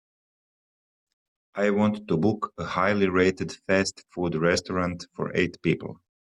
I want to book a highly rated fast food restaurant for eight people.